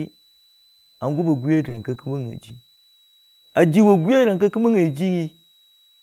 hangʊ ba gwiya riiyang ka kəməngəng a jiiwa gwiya riiyang ka kəməgəm a jiiyʊ,